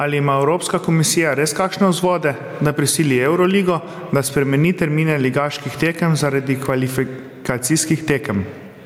ali ima Evropska komisija res kakšne vzvode, da prisili Evroligo, da spremeni termine ligaških tekem zaradi kvalifikacijskih tekem?